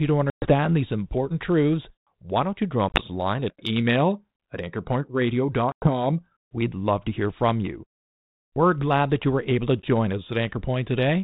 you to understand these important truths, why don't you drop us a line at email at anchorpointradio.com? We'd love to hear from you. We're glad that you were able to join us at Anchor Point today.